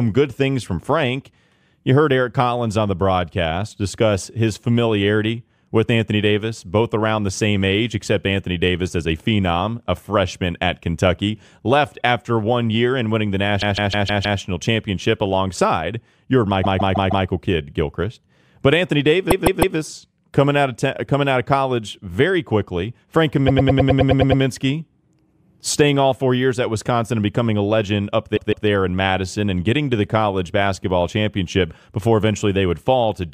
good things from Frank. You heard Eric Collins on the broadcast discuss his familiarity with Anthony Davis, both around the same age, except Anthony Davis as a phenom, a freshman at Kentucky, left after one year and winning the national championship alongside your Michael Kidd Gilchrist. But Anthony Davis coming out of te- coming out of college very quickly. Frank Kaminsky staying all four years at Wisconsin and becoming a legend up there in Madison and getting to the college basketball championship before eventually they would fall to